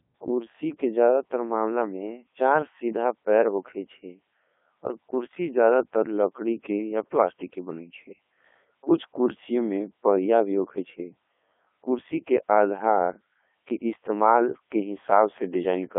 कुर्सी के जदातर मामला में चार सिधा पैर होगई ज़े और कुर्सी जदातर लकडी के या प्लास्टी के बनाई ज़े कुछ कुर्सी में पहिया भी होगई ज़े कुर्सी के आधार के इस्तमाल के हिसाब से डिजाइन